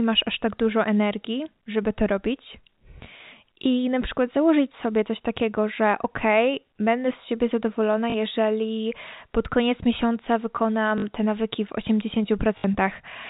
masz aż tak dużo energii, żeby to robić. I na przykład założyć sobie coś takiego, że okej, okay, będę z siebie zadowolona, jeżeli pod koniec miesiąca wykonam te nawyki w 80%